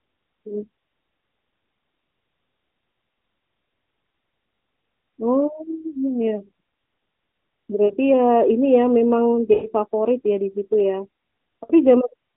Oh, iya. Berarti ya ini ya memang jadi favorit ya di situ ya. Tapi zaman